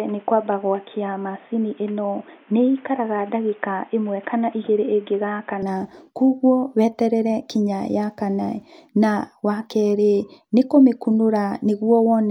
nĩkwamba gwakia macini ĩno. Nĩikaraga ndagĩka ĩmwe kana igĩrĩ ĩngĩgakana, kwoguo weterere nginya yakane. Na wakerĩ, nĩkũmĩkunũra nĩguo wone